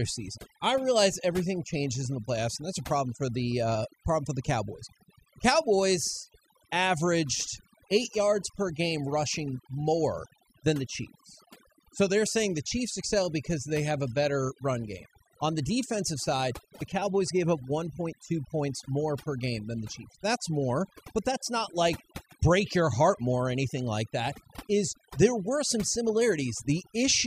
season. I realize everything changes in the playoffs, and that's a problem for the uh, problem for the Cowboys. The Cowboys averaged eight yards per game rushing more than the Chiefs. So they're saying the Chiefs excel because they have a better run game. On the defensive side, the Cowboys gave up 1.2 points more per game than the Chiefs. That's more, but that's not like break your heart more or anything like that is there were some similarities the issue